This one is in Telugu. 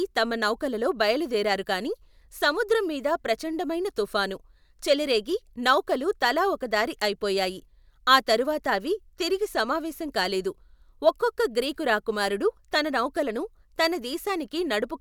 తమ, నౌకలలో బయలుదేరారు కాని, సముద్రంమీద ప్రచండమైన తుఫాను, చెలరేగి నౌకలు తలా ఒకదారి అయిపోయాయి, ఆ తరువాత అవి తిరిగి సమావేశం కాలేదు, ఒక్కొక్క గ్రీకు రాకుమారుడు తన నౌకలను తనదేశానికి